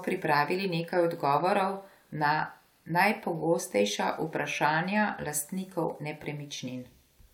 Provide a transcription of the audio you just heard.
pripravili nekaj odgovorov na najpogostejša vprašanja lastnikov nepremičnin.